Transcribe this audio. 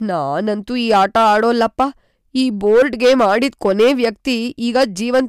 ನಾನಂತೂ ಈ ಆಟ ಆಡೋಲ್ಲಪ್ಪ. ಈ ಬೋರ್ಡ್ ಗೇಮ್ ಆಡಿದ್ ಕೊನೇ ವ್ಯಕ್ತಿ ಈಗ ಜೀವಂತ್ವಾಗ್‌